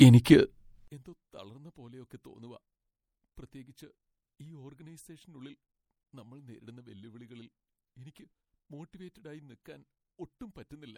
എനിക്ക് എന്തോ തളർന്ന പോലെയൊക്കെ തോന്നുവാ. പ്രത്യേകിച്ച് ഈ ഓർഗനൈസെഷനുള്ളിൽ നമ്മൾ നേരിടുന്ന വെല്ലുവിളികളിൽ എനിക്ക് മോട്ടിവേറ്റഡായി നിക്കാൻ ഒട്ടും പറ്റുന്നില്ല.